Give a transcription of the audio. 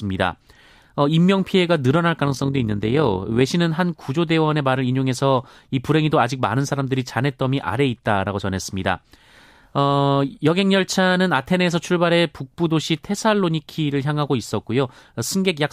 붙었습니다. 어, 인명 피해가 늘어날 가능성도 있는데요. 외신은 한 구조대원의 말을 인용해서 이 불행이도 아직 많은 사람들이 잔해더미 아래 에 있다라고 전했습니다. 어, 여객 열차는 아테네에서 출발해 북부 도시 테살로니키를 향하고 있었고요. 승객 약